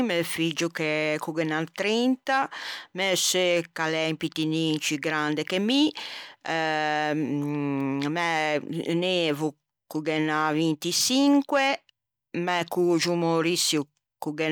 mæ figgio cho ghe n'à trenta, mæ seu ch'a l'é un pittinin ciù grande che mi, mæ nevo ch'o ghe n'à vintiçinque, mæ coxo Mouriçio ch'o ghe